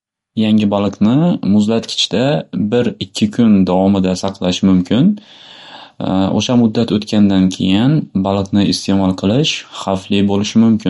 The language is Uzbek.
Yangi baliqni muzlatgichda bir ikki kun davomida saqlash mumkin. O'sha muddat o'tganidan keyin baliqni iste'mol qilish xavfli bo'lishi mumkin